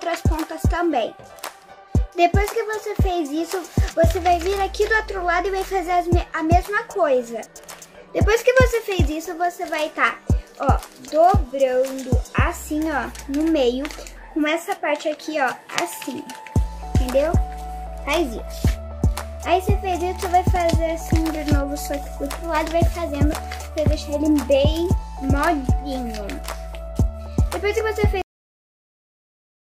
outras pontas também. Depois que você fez isso, você vai vir aqui do outro lado e vai fazer me a mesma coisa. Depois que você fez isso, você vai estar, tá, ó, dobrando assim, ó, no meio, com essa parte aqui, ó, assim, entendeu? Faz isso. Aí você fez isso, você vai fazer assim de novo, só que do outro lado vai fazendo pra deixar ele bem modinho. Depois que você fez